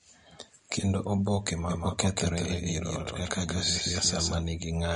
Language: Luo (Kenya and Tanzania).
kendo oboke ma okethore e dier ot kaka josiasa ma nigi